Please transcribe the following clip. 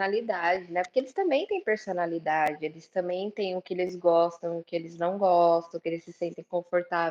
personalidade, né, porque eles também têm personalidade, eles também têm o que eles gostam, o que eles não gostam, o que eles se sentem confortável